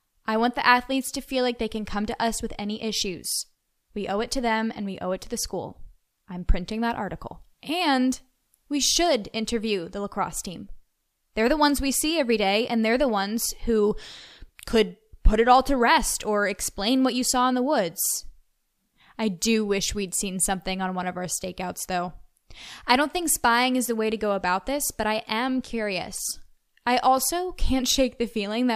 I want the athletes to feel like they can come to us with any issues. We owe it to them and we owe it to the school. I'm printing that article. And we should interview the lacrosse team. They're the ones we see every day, and they're the ones who could put it all to rest or explain what you saw in the woods. I do wish we'd seen something on one of our stakeouts, though. I don't think spying is the way to go about this, but I am curious. I also can't shake the feeling that